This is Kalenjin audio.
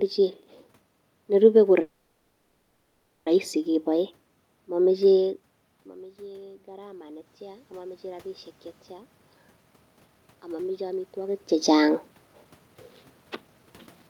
kerichek. Nerupe ko raisi ke pae. Ma mache gharama ama mache rapisiek che tia, ama mache amitwogiik che chang'.